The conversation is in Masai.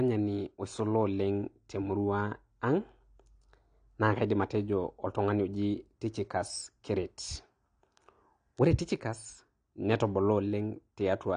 olaranyani oisula oleng' temurua aang', naa kaidim atejo oltung'ani oji Tychicus Keret. Ore Tychicus netubula oleng' tiatua